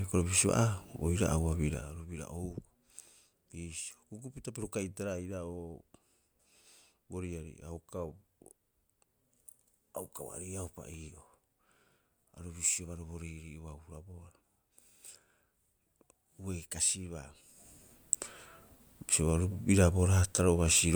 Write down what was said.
oo'ore bisio, aa, o bira'auaa biraa aru bira ouupa, iisio. Akukupita piro kaitaraea aira'oo bo riari, a uka a uka uariiaupa ii'oo. Aru bisiobaa aru bo riirii'ua hurabohara, a uei kasibaa. Bisio bira bo raataro'oa